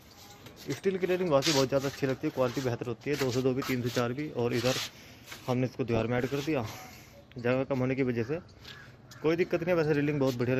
steel की railing वाकई बहुत ज़्यादा अच्छी लगती है क्वालिटी बेहतर होती है दो सौ दो भी तीन सौ चार भी और इधर हमने इसको दीवार में ऐड कर दिया जगह कम होने की वजह से कोई दिक्कत नहीं वैसे रेलिंग बहुत बढ़िया